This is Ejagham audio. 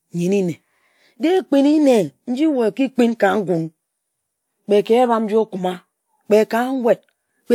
n-yeni nne. De-e ekpini-ne nji we oki kpin ka ngun, kpe ka ebam n-ji o-kuma, kpe ka nwut kpe